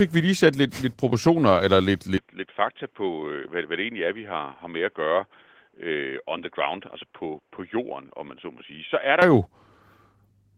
fik vi lige sat lidt, lidt proportioner, eller lidt, lidt, lidt fakta på, øh, hvad, hvad det egentlig er, vi har, har med at gøre øh, on the ground, altså på, på jorden, om man så må sige, så er der jo,